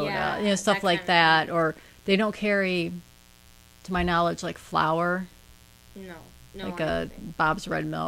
yeah, you know stuff that like that or they don't carry to my knowledge like flour no no like a Bob's Red Mill